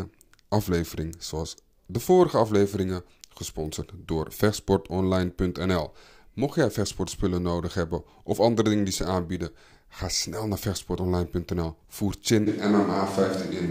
aflevering, zoals de vorige afleveringen, gesponsord door vechtsportonline.nl. Mocht jij vechtsportspullen nodig hebben of andere dingen die ze aanbieden, ga snel naar vechtsportonline.nl. Voer Chin MMA 15 in